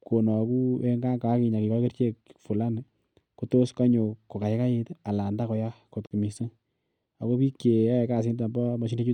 konagu yegan kikoi kerichek anan koya kot missing ako bik cheyoe kasit nito